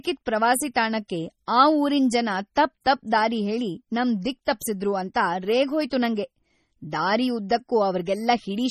ಪ್ರವಾಸಿ ತಾಣಕ್ಕೆ ಆ ಊರಿನ್‌ ಜನ ತಪ್‌ ತಪ್‌ ದಾರಿ ಹೇಳಿ ನಮ್‌ ದಿಕ್ಕ್‌ ತಪ್ಸಿದ್ರು ಅಂತ ರೇಗ್‌ ಹೋಯ್ತು ನಂಗೆ, ದಾರಿ ಉದ್ದಕ್ಕೂ ಅವ್ರ್‌ಗೆಲ್ಲ ಹಿಡಿ